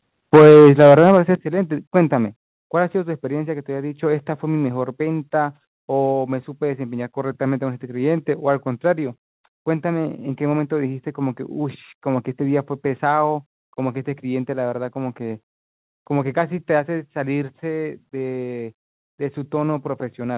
Pues la verdad me parece excelente. Cuéntame, ¿cuál ha sido tu experiencia que te haya dicho, esta fue mi mejor venta o me supe desempeñar correctamente con este cliente o al contrario? Cuéntame en qué momento dijiste como que, uy, como que este día fue pesado, como que este cliente la verdad como que como que casi te hace salirse de, de su tono profesional.